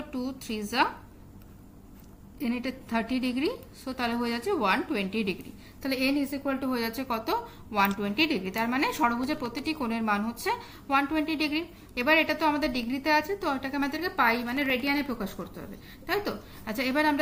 two 3 যা দেন এটা thirty degree so তাহলে হয়ে যাচ্ছে ওয়ান টোয়েন্টি ডিগ্রি তাহলে এন ইজ ইকুয়াল টু হয়ে যাচ্ছে কত ওয়ান টোয়েন্টি ডিগ্রি তার মানে ষড়ভুজের প্রতিটি কোণের মান হচ্ছে ওয়ান টোয়েন্টি ডিগ্রি এবার এটা তো আমাদের ডিগ্রিতে আছে তো এটাকে আমাদেরকে পাই মানে রেডিয়ানে প্রকাশ করতে হবে তাই তো আচ্ছা এবার আমরা